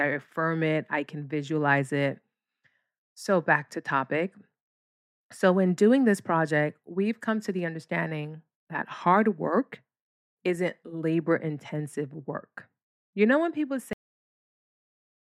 I affirm it. I can visualize it. So back to topic. So in doing this project, we've come to the understanding that hard work isn't labor intensive work. You know, when people say